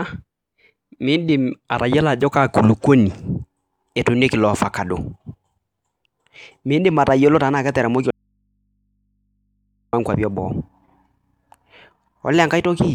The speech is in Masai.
atayiolo ajo kaa kulukuoni etuunieki ilo ofakado, miindim atayiolo tenaa ketaremoki nkuapi e boo, yiolo enkae toki